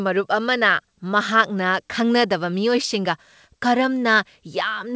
ꯃꯔꯨꯞ ꯑꯃꯅ ꯃꯍꯥꯛꯅ ꯈꯪꯅꯗꯕ ꯃꯤꯑꯣꯏꯁꯤꯡꯒ ꯀꯔꯝꯅ ꯌꯥꯝꯅ